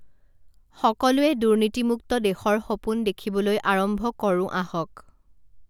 সকলোৱে দুৰ্নীতিমুক্ত দেশৰ সপোন দেখিবলৈ আৰম্ভ কৰোঁ আহক।